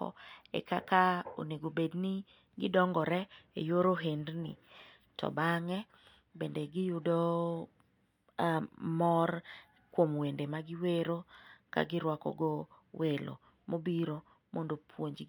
moko,e kaka onego bedni gidongore e yor ohendni. To bang'e be giyudo mor kuom wende ma giwero, ka girwakogo welo mobiro mondo opuonjgi